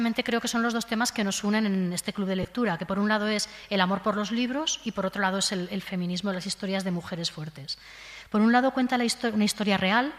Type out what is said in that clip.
creo que son los dos temas que nos unen en este club de lectura, que por un lado es el amor por los libros y por otro lado es el, el feminismo y las historias de mujeres fuertes. Por un lado cuenta una historia real,